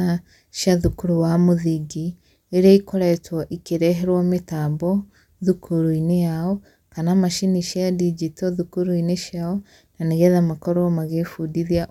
cia thukuru wa mũthingi, rĩrĩa ikoretwo ikĩreherwo mĩtambo thukuru-inĩ yao, kana macini cia ndinjito thukuru-inĩ ciao, na nĩgetha makorwo magĩĩbundithia